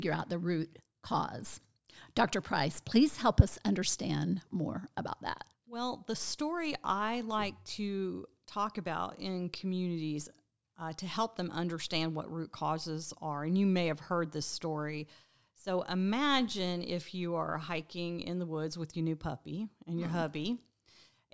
out the root cause. Dr. Price, please help us understand more about that. Well, the story I like to talk about in communities uh, to help them understand what root causes are. And you may have heard this story. So imagine if you are hiking in the woods with your new puppy and your mm-hmm. hubby,